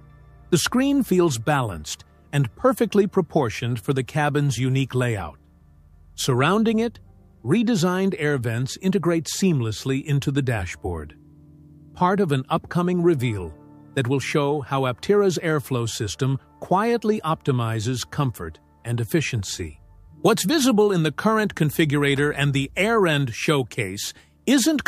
The screen feels balanced and perfectly proportioned for the cabin's unique layout. Surrounding it, redesigned air vents integrate seamlessly into the dashboard. Part of an upcoming reveal that will show how Aptera's airflow system quietly optimizes comfort and efficiency. What's visible in the current configurator and the Airend showcase isn't